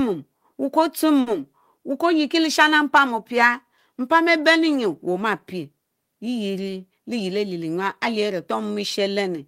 mom, wéy ko tsue mom, wéy ko yikie lishani mpam opia; mpam beh benni nyin oma pie yiyie irie liyiel alie li nyan alie aretor mom Ɛshieh alenne,